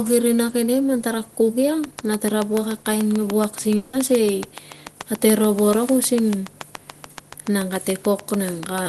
i rina ke nekeman tara kuk ia na tara vuk a kain vuak singina sei kate ro vovok using nang kate pok nang